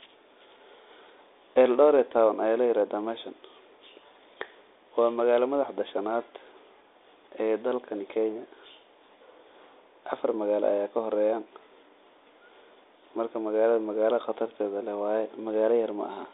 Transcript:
Eldoret town ayay leeya radhaa meeshan. Waa magaalada Madaxda Shanaad ee dalkani Kenya. Afar magaalayaal ka hor reeyaan. Marka magaalada magaalada khatarta ee le waaye, magaalayaal yar ma aha.